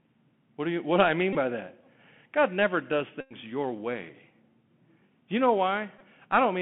What do, you, what do I mean by that? God never does things your way. Do you know why? I don't mean